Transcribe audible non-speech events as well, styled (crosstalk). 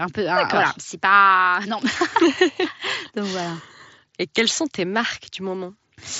peu. C'est pas. Non. (laughs) Donc, voilà. Et quelles sont tes marques du moment